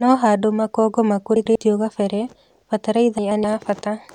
No handũ makongo makũrĩtio kabele, bataraitha ni ya bata